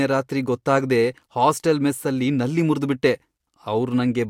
ರಾತ್ರಿ ಗೊತ್ತಾಗ್ದೇ ಹಾಸ್ಟೆಲ್ ಮೆಸ್ಸಲ್ಲಿ ನಲ್ಲಿ ಮುರ್ದ್ಬಿಟ್ಟೆ, ಅವ್ರ್ ನಂಗೆ